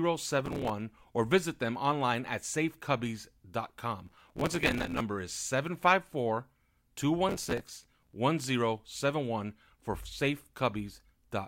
1071 or visit them online at safecubbies.com. Once again, that number is 754 216 1071 for safecubbies.com.